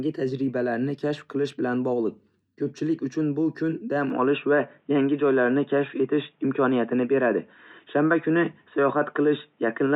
tajribalarni kashf qilish bilan bog'liq. Ko'pchilik uchun bu kun dam olish va yangi joylarni kashf etish imkoniyatini beradi. Shanba kuni sayohat qilish, yaqinlar